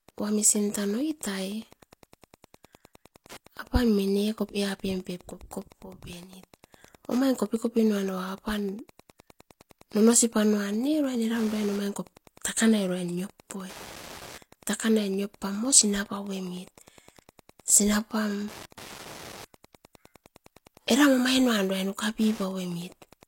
uamisin tan oit ai, apan mineko pian. Pep kopkopian, omain kopkopi nanoa apan nonosi panan ne era uru ain eram takanai niop pam sina pau emit. Sina pam era omain nuan uruain ukapi pau emit.